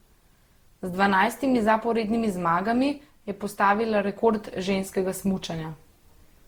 Z dvanajstimi zaporednimi zmagami je postavila rekord ženskega smučanja.